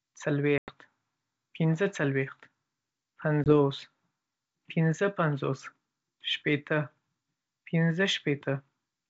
څلوېښت، پنځه څلوېښت، پنځوس، پنځه پنځوس، شپېته، پنځه شپېته،